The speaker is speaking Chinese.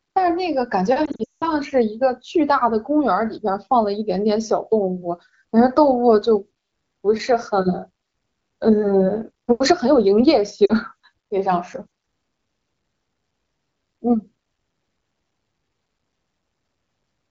但是那个感觉也像是一个巨大的公园儿里边儿放了一点点小动物，但是动物就不是很，嗯，不是很有营业性，可以这样说。嗯，